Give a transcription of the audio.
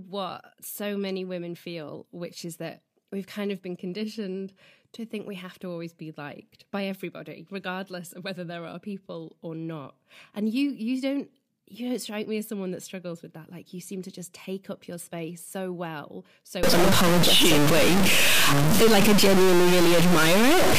what so many women feel, which is that we've kind of been conditioned to think we have to always be liked by everybody, regardless of whether there are people or not. And you you don't you don't strike me as someone that struggles with that. Like you seem to just take up your space so well, so oh, unapologetically. Oh, like I genuinely really admire it.